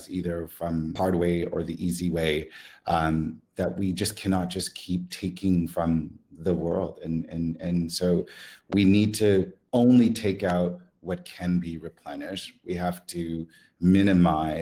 either from hard way or the easy way um, that we just cannot just keep taking from the world and and and so we need to only take out what can be replenished. We have to minimize,